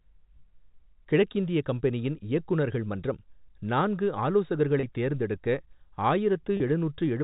கிழக்கிந்தியக் கம்பெனியின் இயக்குநர்கள் மன்றம் நான்கு ஆலோசகர்களைத் தேர்ந்தெடுக்க ஆயிரத்து எழுநூற்று